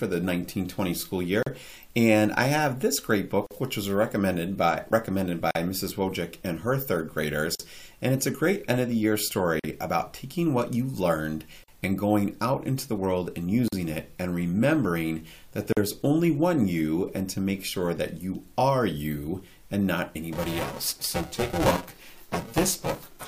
for the 1920 school year, and I have this great book, which was recommended by recommended by Mrs. Wojcik and her third graders, and it's a great end of the year story about taking what you learned and going out into the world and using it, and remembering that there's only one you, and to make sure that you are you and not anybody else. So take a look at this book